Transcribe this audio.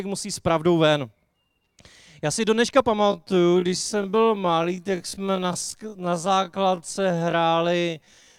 musí s pravdou ven. Já si do dneška pamatuju, když jsem byl malý, tak jsme na, základce hráli